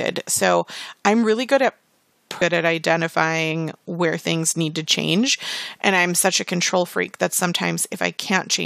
So I'm really good at good at identifying where things need to change. And I'm such a control freak that sometimes if I can't